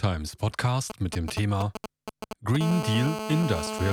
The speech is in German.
Times Podcast mit dem Thema Green Deal Industrial